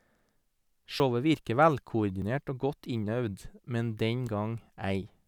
Showet virker velkoordinert og godt innøvd , men den gang ei.